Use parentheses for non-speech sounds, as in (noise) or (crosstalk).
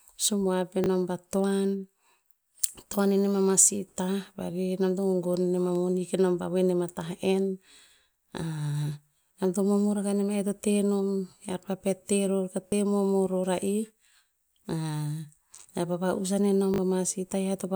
Subuav penom pa toan (noise) toan inem ama sih tah, vave nom to gogon inem a moni kenom pah vuen nem a tah'en (hesitation) nom to momor akah nem e to te nom, iar pa pet te ror ka te mom rora ih, (hesitation) epa va'us anenom pama si tayah e to